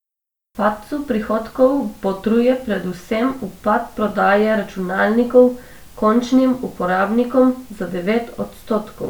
Padcu prihodkov botruje predvsem upad prodaje računalnikov končnim uporabnikom za devet odstotkov.